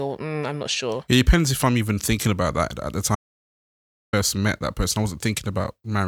or mm, I'm not sure. It depends if I'm even thinking about that at the time first met that person, I wasn't thinking about marriage